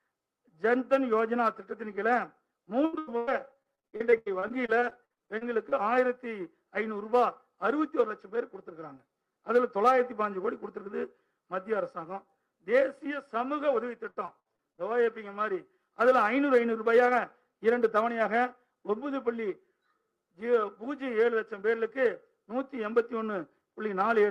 ஜன்தன் யோஜனா திட்டத்தின் கீழே மூன்று முறை இன்றைக்கு வங்கியில பெண்களுக்கு ஆயிரத்தி ஐநூறு ரூபாய் அறுபத்தி ஒரு லட்சம் பேர் கொடுத்துருக்குறாங்க அதுல தொள்ளாயிரத்தி பாஞ்சு கோடி கொடுத்துருக்குது மத்திய அரசாங்கம் தேசிய சமூக உதவி திட்டம் ஓஏபிங்க மாதிரி அதுல ஐநூறு ஐநூறு ரூபாயாக இரண்டு தவணையாக ஒன்பது புள்ளி பூஜ்ஜியம் ஏழு லட்சம் பேர்களுக்கு நூத்தி எண்பத்தி ஒன்னு புள்ளி நாலு